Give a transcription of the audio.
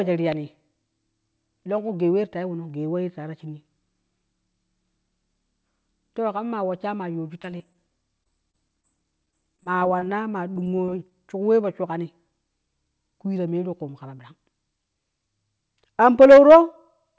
wejo reyani lonku gei we ti ta wono, to kan ma wee ha ma yuwoju tale, ma wa nan ma dudn shuk we po kwee ta meru ku mu kanma, an palow do